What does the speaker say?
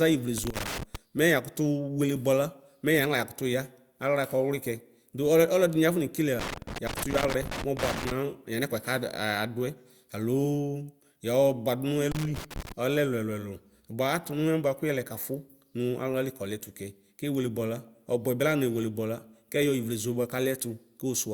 ivlezua mɛ yakatu wele buala mɛ yaɣla yakutu yɔaɣlɛ mɔbuadu na yanɛkuɛ kaaaduɛ aloo yɔbuadu nu ɛluli ɔlɛ ɛlueluelu ba atunu wɛ yɛlɛkafu nu aɣlali kɔ lietu kɛ kewale buala ɔbuɛbɛ la newele buala kɛyɔ ivliezue buakaliɛtu koosuwu